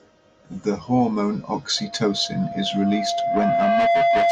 The hormone oxytocin is released when a mother